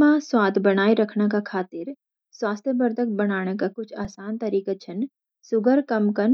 म स्वाद बनाए राखन का खातिर, स्वास्थ्यवर्धक बनाणे का कुछ आसान तरीका छन: शुगर कम कन: